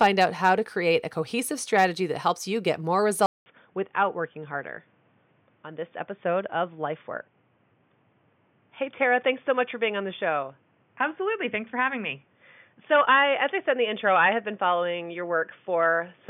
find out how to create a cohesive strategy that helps you get more results without working harder. On this episode of Life Work. Hey, Tara, thanks so much for being on the show. Absolutely. Thanks for having me. So, I, as I said in the intro, I have been following your work for some